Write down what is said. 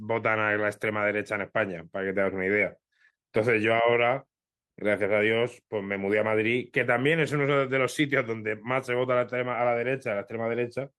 votan a la extrema derecha en España, para que te hagas una idea. Entonces yo ahora, gracias a Dios, pues me mudé a Madrid, que también es uno de los sitios donde más se vota a la extrema, a la derecha, a la extrema derecha